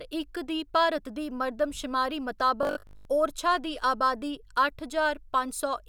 इक दी भारत दी मरदमशमारी मताबक, ओरछा दी अबादी अट्ठ ज्हार पंज सौ